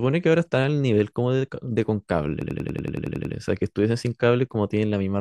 supone que ahora están al nivel como de, ca- de con cable, o sea, que estuviesen sin cable como tienen la misma